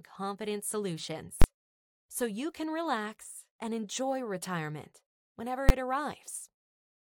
confident solutions. So you can relax and enjoy retirement whenever it arrives.